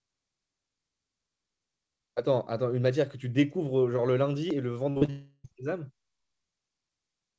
Attends, attends, une matière que tu découvres, euh, genre le lundi et le vendredi, l'examen?